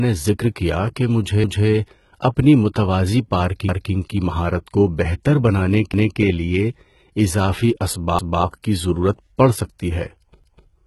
نے ذکر کیا کہ مجھے اپنی متوازی پارکنگ کی مہارت کو بہتر بنانے کے لیے اضافی اسباق کی ضرورت پڑ سکتی ہے